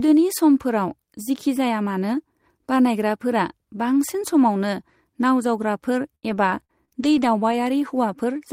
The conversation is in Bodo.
गोदोनि समफोराव, जिखिजायामानो, बानायग्राफोरा बांसिन समावनो नावजावग्राफोर एबा दैदावबायारि हौवाफोर